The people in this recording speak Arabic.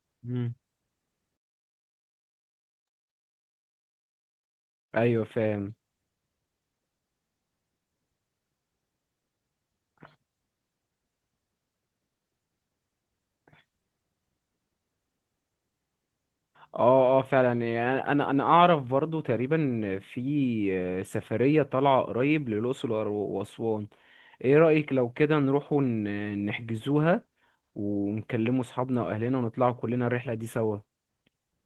مم. ايوه فاهم اه اه فعلا يعني انا انا اعرف برضو تقريبا في سفرية طالعة قريب للأقصر وأسوان ايه رأيك لو كده نروح نحجزوها ونكلموا اصحابنا واهلنا ونطلعوا كلنا الرحلة دي سوا